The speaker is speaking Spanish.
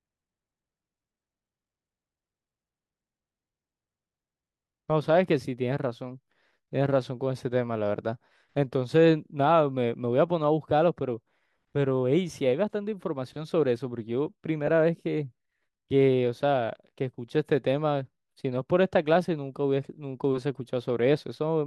No, sabes que sí, tienes razón. Tienes razón con ese tema, la verdad. Entonces, nada, me, me voy a poner a buscarlos, pero, pero, hey, sí hay bastante información sobre eso, porque yo primera vez que, que, o sea, que escuché este tema, si no es por esta clase, nunca hubiese, nunca hubiese escuchado sobre eso. Eso